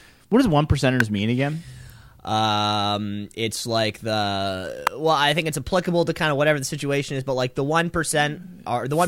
What does one percenters mean again? Um, it's like the well, I think it's applicable to kind of whatever the situation is, but like the one percent are the one